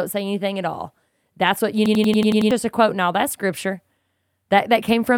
say anything at all that's what, you just a quote and all that scripture. That, that came from